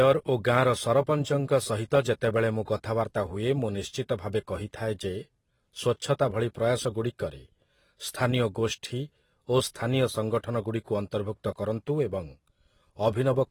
mayor ଓ ଗାଁର ସରପଂଚଙ୍କ ସହିତ ଯେତେବେଳେ ମୁଁ କଥାବାର୍ତ୍ତା ହୁଏ, ମୁଁ ନିଶ୍ଚିତଭାବେ କହିଥାଏ ଯେ ସ୍ୱଚ୍ଛତା ଭଳି ପ୍ରୟାସଗୁଡ଼ିକରେ ସ୍ଥାନୀୟ ଗୋଷ୍ଠୀ ଓ ସ୍ଥାନୀୟ ସଂଗଠନଗୁଡ଼ିକୁ ଅନ୍ତର୍ଭୁକ୍ତ କରନ୍ତୁ ଏବଂ ଅଭିନବ